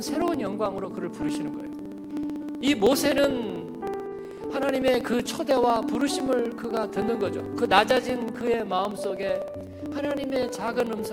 새로운 영광으로 그를 부르시는 거예요. 이 모세는 하나님의 그 초대와 부르심을 그가 듣는 거죠. 그 낮아진 그의 마음 속에 하나님의 작은